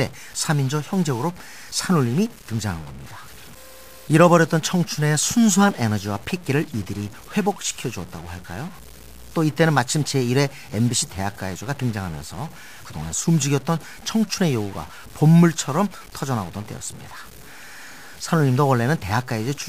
3인조 형제그룹 산울림이 등장한 겁니다. 잃어버렸던 청춘의 순수한 에너지와 핏기를 이들이 회복시켜 주었다고 할까요? 또 이때는 마침 제1회 MBC 대학가요제가 등장하면서 그동안 숨죽였던 청춘의 요구가 봄물처럼 터져나오던 때였습니다. 산울림도 원래는 대학가요제